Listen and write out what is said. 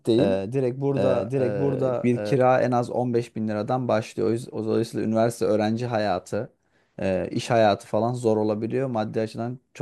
İzmit'teyim. Ee, direkt burada e, bir kira en az 15 bin liradan başlıyor. O yüz- o- Dolayısıyla üniversite öğrenci hayatı, e, iş hayatı falan zor olabiliyor. Maddi açıdan